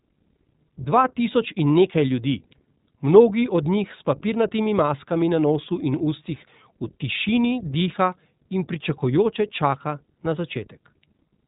Dva tisoč in nekaj ljudi, mnogi od njih s papirnatimi maskami na nosu in ustih, v tišini diha in pričakujoče čaka na začetek.